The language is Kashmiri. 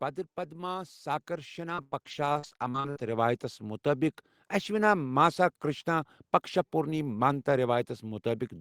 بھدرپد ماسا کرشنا پکشاہَس امانت رٮ۪وایتَس مُطٲبِق اشوینا ماسا کرشنا پکشا پورنی مانتا رٮ۪وایتَس مُطٲبِق